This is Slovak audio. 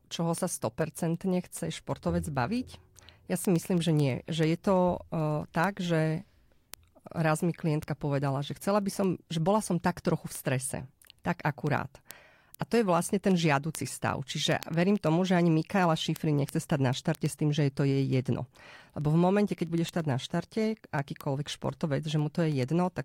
čoho sa 100% chce športovec baviť? Ja si myslím, že nie. Že je to uh, tak, že raz mi klientka povedala, že chcela by som, že bola som tak trochu v strese. Tak akurát. A to je vlastne ten žiaduci stav. Čiže verím tomu, že ani Mikaela Šifri nechce stať na štarte s tým, že je to jej jedno. Lebo v momente, keď bude stať na štarte, akýkoľvek športovec, že mu to je jedno, tak